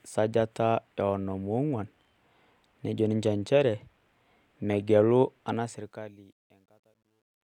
esajata ee onom oong'uan nejo ninche inchere megelu ena sirkali enkata